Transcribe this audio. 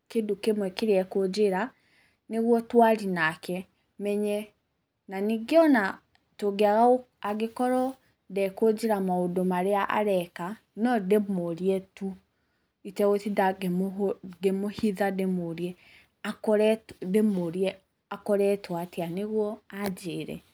kĩndũ kĩmwe kĩra ekũnjĩra, nĩguo twarie nake, menye. Na ningĩ ona tũngĩaga, angĩkorwo ndekũnjĩra maũndũ marĩa areka, nondĩmũrie tu itegũtinda ngĩmũhitha ndĩmũrie akoretwo atĩa, nĩguo anjĩre.